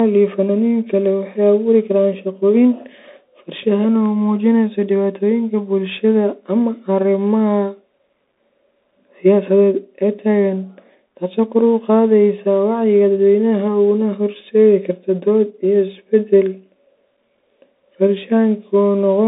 iyo fanaaniin kale waxay abuuri karaan shaqooyin farshaxan oo muujinaya dhibaatooyinka bulshada ama arrimaha siyaasadeed ee taagan, taasoo kor u qaadaysa wacyiga dadweynaha una horseedi karta dood iyo isbeddel. Farshaxanka wuxuu noqon